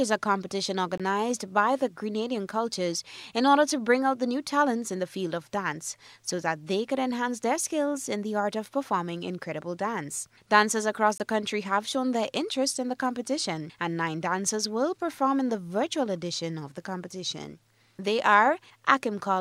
is a competition organized by the Grenadian cultures in order to bring out the new talents in the field of dance so that they could enhance their skills in the art of performing incredible dance. Dancers across the country have shown their interest in the competition, and nine dancers will perform in the virtual edition of the the competition. They are Akim